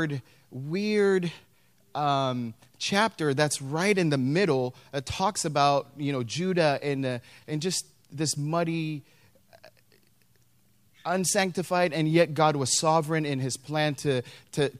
weird um, chapter that's right in the middle It talks about, you know, Judah and, uh, and just this muddy, unsanctified, and yet God was sovereign in his plan to, to, to